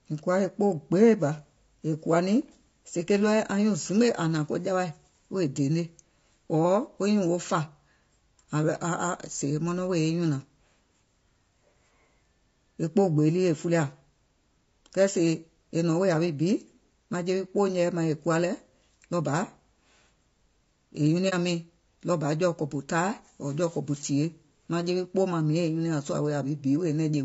Mìŋ kuwa e kpòo gbee bà, mìŋ kùwȧ niìŋ sèè ke ɗɔɔɛ̀ anyuùŋ zimgbe aŋ hnàŋ ko jawaì wèè dèène, ɔ̀ɔ̀ wo nyùùŋ wo fà, a a a sèè è mɔnɔŋ wèè e nyùnàŋ, e kpoò gbee lii è fulià, kɛɛ sèè è nɔ̀ŋ wèè yàwi bi, maŋ kpoò nyɛɛ̀ɛ̀ maŋ è kuwa lɛ̀, ɗɔɔ bȧ, è nyuniàŋ miìŋ, ɗɔɔ bȧ jɔ̀ɔ̀ kɔ̀pù taaì ɔ̀ɔ̀ jɔ̀ɔ̀ kɔ̀pù tìyèe, maŋ je wi kpoò maŋ miiŋ è nyunìàŋ sùà wèè yȧwi bi wèè nɛ̀ŋjè